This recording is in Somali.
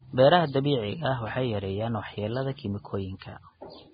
Beeraha dabiiciga ah waxay yareeyaan waxyeelada kiimikooyinka.